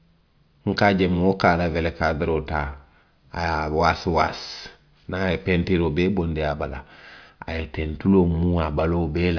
nka a je moo ka a la wele kaadiroo taa. a ye a waasiwaasi, niŋ a ye pentiiroo bee bondi a bala, a ye tentuloo muu a baloo bee